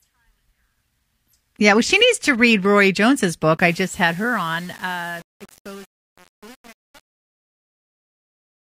Yeah, well, she needs to read Rory Jones's book. I just had her on, uh, exposed uh, gluten exposed, because you know when you're